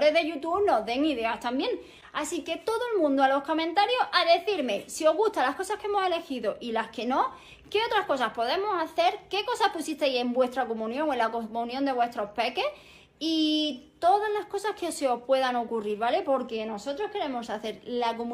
de YouTube nos den ideas también. Así que todo el mundo a los comentarios a decirme si os gustan las cosas que hemos elegido y las que no, qué otras cosas podemos hacer, qué cosas pusisteis en vuestra comunión o en la comunión de vuestros peques y todas las cosas que se os puedan ocurrir, ¿vale? Porque nosotros queremos hacer la